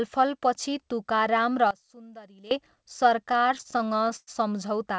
छलफलपछि तुकाराम र सुन्दरीले सरकारसँग सम्झौता